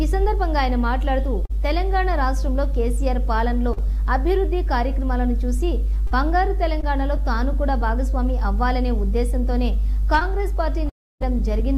ఈ సందర్భంగా ఆయన మాట్లాడుతూ తెలంగాణ రాష్ట్రంలో కేసీఆర్ పాలనలో అభివృద్ధి కార్యక్రమాలను చూసి బంగారు తెలంగాణలో తాను కూడా భాగస్వామి అవ్వాలనే ఉద్దేశంతోనే కాంగ్రెస్ పార్టీని వేడడం జరిగిందని